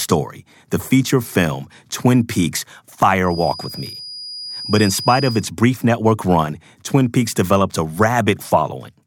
story, the feature film Twin Peaks Fire Walk with Me. But in spite of its brief network run, Twin Peaks developed a rabid following.